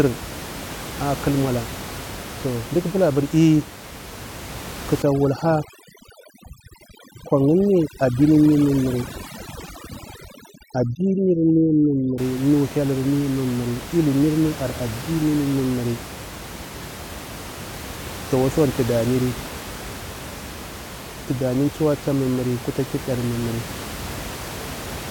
a ƙal maula mda pila eeh katsa wulha ƙwa yinni addinini mummuri mu hyelurni mummuri ilimirni ar addini mummuri ka watsu an tudarni, tudani tsa maummuri kutakirni mummuri.